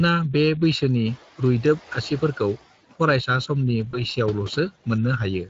बे बैसोनि रुइदोब आसिफोरखौ फरायसा समनि बैसाआवलसो मोननो हायो